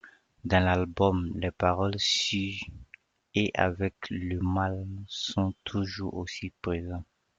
Dans l'album, les paroles sur et avec le mal sont toujours aussi présents.